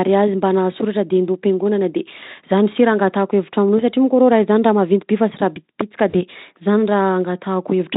mariazy mbana soratra de hindao am-piangonana de zany si raha angatahako hevitra aminao satria manko arô raha izany raha maventy be fa sy raha bisibisiky zany raha angatahiko hevitra